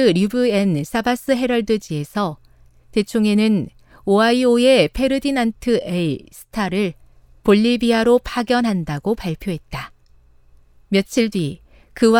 리브 앤 사바스 헤럴드지에서 대총에는 오하이오의 페르디난트 A. 스타를 볼리비아로 파견한다고 발표했다. 며칠 뒤 그와